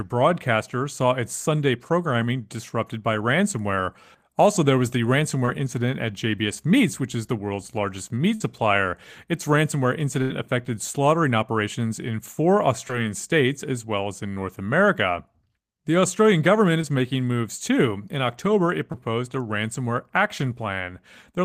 broadcaster, saw its Sunday programming disrupted by ransomware. Also, there was the ransomware incident at JBS Meats, which is the world's largest meat supplier. Its ransomware incident affected slaughtering operations in four Australian states as well as in North America. The Australian government is making moves too. In October, it proposed a ransomware action plan. There are